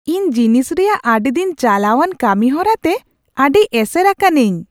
ᱤᱧ ᱡᱤᱱᱤᱥ ᱨᱮᱭᱟᱜ ᱟᱹᱰᱤ ᱫᱤᱱ ᱪᱟᱞᱟᱣᱟᱱ ᱠᱟᱹᱢᱤ ᱦᱚᱨᱟᱛᱮ ᱟᱹᱰᱤ ᱮᱥᱮᱨ ᱟᱠᱟᱱᱟ.ᱧ ᱾